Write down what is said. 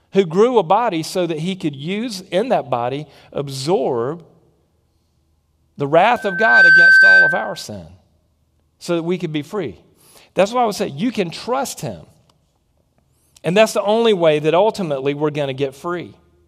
who grew a body so that he could use in that body, absorb the wrath of God against all of our sin so that we could be free. That's why I would say you can trust him. And that's the only way that ultimately we're going to get free